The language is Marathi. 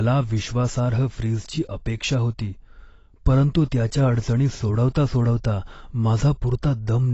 मला विश्वासार्ह फ्रीजची अपेक्षा होती, परंतु त्याच्या अडचणी सोडवता सोडवता माझा पुरता दम